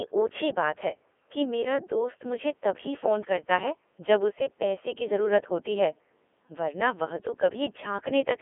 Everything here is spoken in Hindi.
ओछी बात है कि मेरा दोस्त मुझे तभी फोन करता है जब उसे पैसे की जरूरत होती है, वरना वह तो कभी झाँकने तक